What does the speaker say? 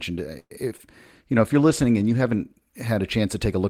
mentioned, if you know, if you're listening and you haven't had a chance to take a look